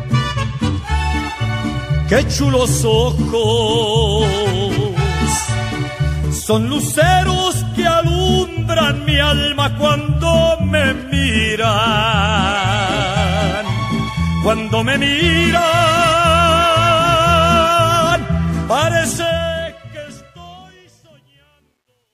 qué chulos ojos. Son luceros que alumbran mi alma cuando me miran. Cuando me miran, parece que estoy soñando